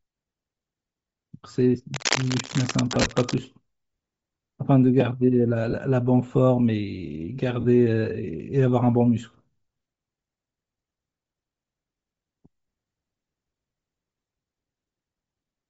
C'est du fitness, hein, pas, pas plus. afin de garder la, la, la bonne forme et garder euh, et avoir un bon muscle.